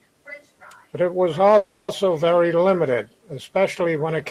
But it was also very limited, especially when it